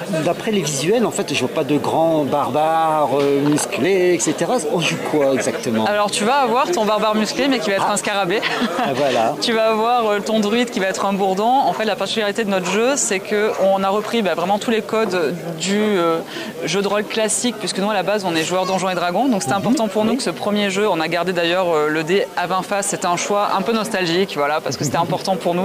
d'après les visuels en fait je vois pas de grands barbares musclé musclés etc. On joue quoi exactement Alors tu vas avoir ton barbare musclé mais qui va être ah. un scarabée. Ah, voilà. tu vas avoir ton druide qui va être un bourdon. En fait la la particularité de notre jeu, c'est qu'on a repris bah, vraiment tous les codes du euh, jeu de rôle classique, puisque nous, à la base, on est joueurs Donjons et Dragons. Donc, c'était mhm. important pour nous que ce premier jeu, on a gardé d'ailleurs euh, le dé à 20 faces. C'était un choix un peu nostalgique, voilà, parce que c'était important pour nous